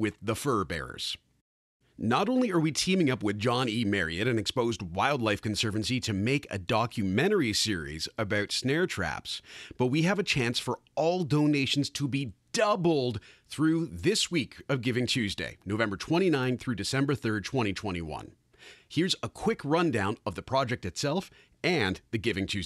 with the fur bearers. Not only are we teaming up with John E. Marriott and Exposed Wildlife Conservancy to make a documentary series about snare traps, but we have a chance for all donations to be doubled through this week of Giving Tuesday, November 29 through December 3rd, 2021. Here's a quick rundown of the project itself and the Giving Tuesday